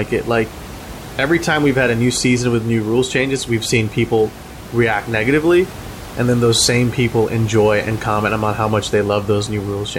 it, like, every time we've had a new season with new rules changes, we've seen people react negatively. And then those same people enjoy and comment about how much they love those new rules